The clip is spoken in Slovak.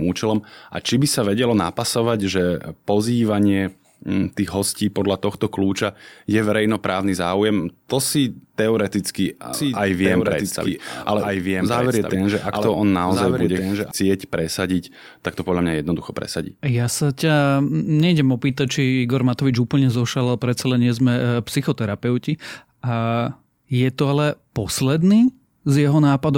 účelom. A či by sa vedelo napasovať, že pozývanie Mm, tých hostí podľa tohto kľúča je verejnoprávny záujem. To si teoreticky aj viem predstaviť. Ale záver je ten, že ak to on naozaj bude chcieť presadiť, tak to podľa mňa jednoducho presadí. Ja sa ťa nejdem opýtať, či Igor Matovič úplne zošal, predsa len nie sme e, psychoterapeuti. A je to ale posledný z jeho nápadov,